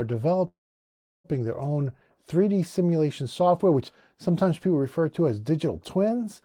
developing their own 3D simulation software, which sometimes people refer to as digital twins,